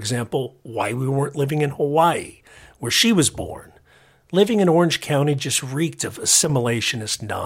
example, why we weren't living in Hawaii, where she was born. Living in Orange County just reeked of assimilationist